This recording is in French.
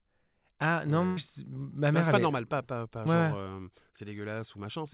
ah non moi ma mère c'est pas normal pas pas, genre euh, c'est dégueulasse ou machin c'est